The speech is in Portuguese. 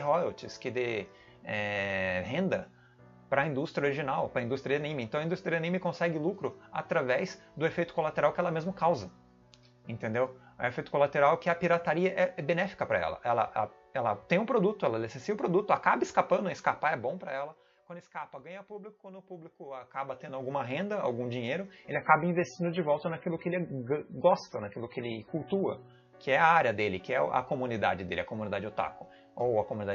royalties, que dê é, renda para a indústria original, para a indústria anime. Então a indústria anime consegue lucro através do efeito colateral que ela mesma causa entendeu? O é efeito colateral é que a pirataria é, é benéfica para ela. Ela, ela tem um produto, ela licencia o produto, acaba escapando, escapar é bom para ela. Quando escapa, ganha público, quando o público acaba tendo alguma renda, algum dinheiro, ele acaba investindo de volta naquilo que ele gosta, naquilo que ele cultua, que é a área dele, que é a comunidade dele, a comunidade otaku, ou a comunidade